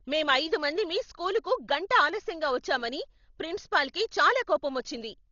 మేం ఐదు మందిమి స్కూలుకు గంట ఆలస్యంగా వచ్చామని ప్రిన్సిపాల్కి చాలా కోపమొచ్చింది.